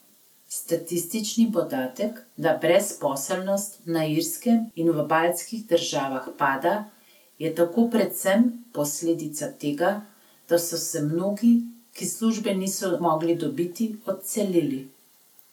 Statistični podatek, da brezposelnost na Irskem in v baltskih državah pada, je tako predvsem posledica tega, da so se mnogi, ki službe niso mogli dobiti, odselili.